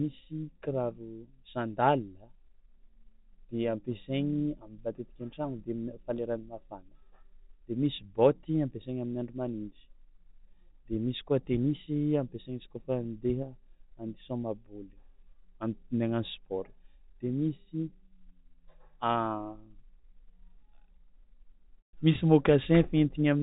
misy kiraro sandale a de ampiasaigny am- matetiky an-tragno de amin'ny fa leran'ny mafana de misy baoty ampiasaigna amin'ny andro manintsy de misy koa tenisy ampiasaigna izy kaofa andeha andia hisaoma baoligny am- ndeha hagnano sport de misy misy mocassin fientigny amin'ny